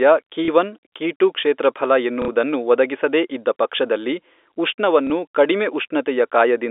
ಕಿಒನ್, ಕಿಟು ಕ್ಷೇತ್ರಫಲ ಎನ್ನುವುದನ್ನು ಒದಗಿಸದೇ ಇದ್ದ ಪಕ್ಷದಲ್ಲಿ ಉಷ್ಣವನ್ನು ಕಡಿಮೆ ಉಷ್ಣತೆಯ ಕಾಯದಿಂದ